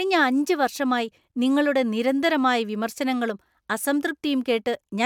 5 വർഷമായി നിങ്ങളുടെ നിരന്തരമായ വിമർശനങ്ങളും, അസംതൃപ്തിയും കേട്ട്